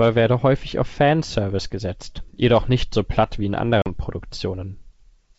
werde häufig auf Fanservice gesetzt, jedoch nicht so platt wie in anderen Produktionen.